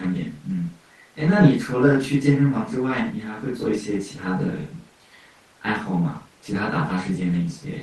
点。嗯，哎，那你除了去健身房之外，你还会做一些其他的爱好吗？其他打发时间的一些